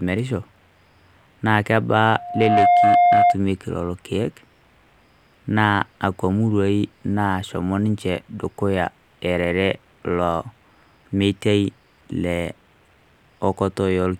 oitemerisho naa kebaa leleki natumieki lolo lkiek. Naa akwa murruai nashomoo ninchee dukuya arere loo metei le okotoi o